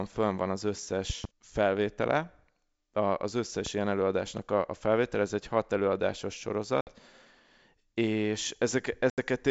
fönn van az összes felvétele, a, az összes ilyen előadásnak a, a felvétele, ez egy hat előadásos sorozat, és ezek, ezeket